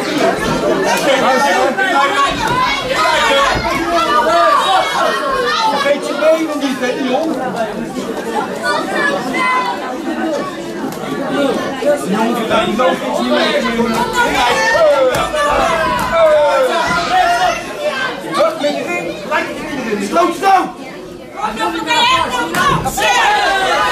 Vergeet je benen niet, hè, Dion?